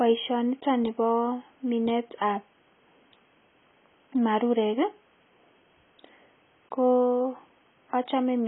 Boishoniton nibo minetab marurek ko achome